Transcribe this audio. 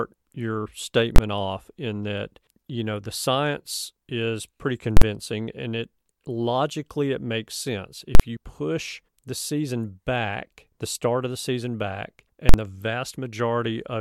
your statement off in that you know the science is pretty convincing and it logically it makes sense if you push the season back the start of the season back and the vast majority of